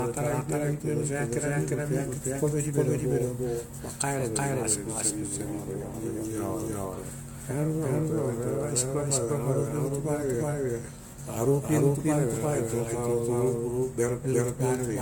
oo vosa ra tarai pie rutu oo eakerovi rutu, eaketo koverivere vo oa kaepierevere va siposipo vi urua roia, vearovira rutu oaia vearovai si pura pavoi, uvare raga oruopie rutu pareveira. Oruopie rutu pareveira ra totoaro rutu. Vearopie rutu